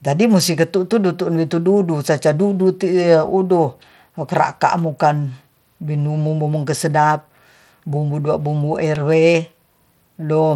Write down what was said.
tadi musti ketudutuduwidudu sacadudutiuno krak kaan amukan binumu mumungke sedap bumbu da bumbu rw do